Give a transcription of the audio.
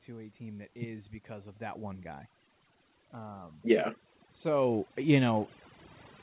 to a team that is because of that one guy. Um, yeah. So you know,